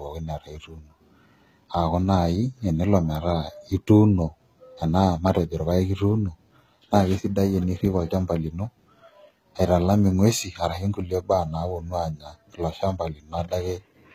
pookin netaa ituuno aaku naai enole metaa ituuno enna matejo irpaek ituuno naa kesidai tenirrip olchamba lino aitalam nguesi arashu nkulie baa naaponu aanya ilo shamba lino adake